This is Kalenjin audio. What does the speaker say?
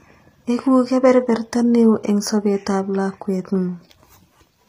Eku kepeperta neo eng' sopet ap lakwet ng'ung'